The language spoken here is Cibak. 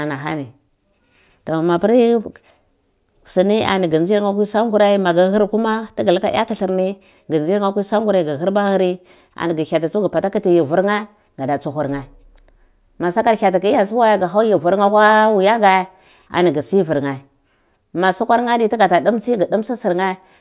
anahani to mapri sini ani gu nzir nheh akwi san gurdi maguhir feuma tigilunga ya teilir ni ngi nzir nheh alewi sumugurai ani ngi ani ghu batah hrati tsu gu bata kiti yibur nheh ari gada tsuhurneh ma sahar hiati tsuwa an ga how yibur nhch afewa wuya geh ani gubivir nheh ma sufar nheh adi tuga ta ninci gu nimci sirnheh